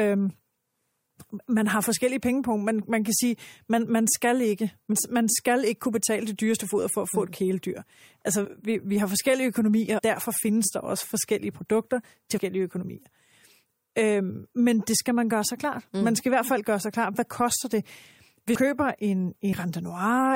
Øhm, man har forskellige på. Man, man kan sige, man, man skal ikke man, man skal ikke kunne betale det dyreste foder for at få et mm. kæledyr. Altså, vi, vi har forskellige økonomier, derfor findes der også forskellige produkter til forskellige økonomier. Øhm, men det skal man gøre så klart. Mm. Man skal i hvert fald gøre sig klart, hvad koster det? Hvis køber en, en Grand Noir,